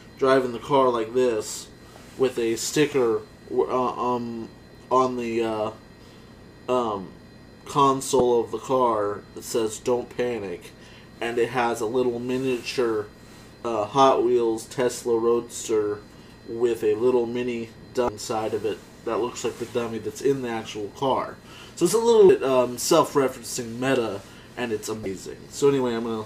driving the car like this with a sticker uh, um, on the uh, um, console of the car that says "Don't panic," and it has a little miniature uh, Hot Wheels Tesla Roadster with a little mini dummy inside of it that looks like the dummy that's in the actual car. So it's a little bit um, self-referencing meta, and it's amazing. So anyway, I'm gonna